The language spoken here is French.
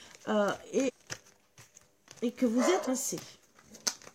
euh, et, et que vous êtes coincé.